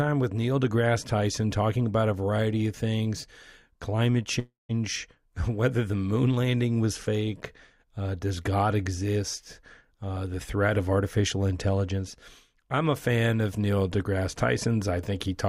time with Neil deGrasse Tyson talking about a variety of things climate change, whether the moon landing was fake, uh, does God exist, uh, the threat of artificial intelligence. I'm a fan of Neil deGrasse Tyson's. I think he